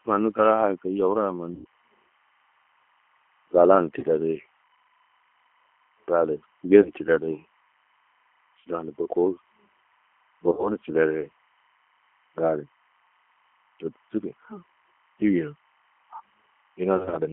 mannu karahaa kôi yoburã mannu Zala ni tidedi, gali Tîge tidedi, gali Burku tidedi gali. To tûrtu du tîyiĩ yina nurã